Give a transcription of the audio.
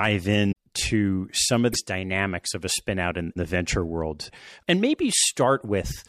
dive in to some of these dynamics of a spinout in the venture world and maybe start with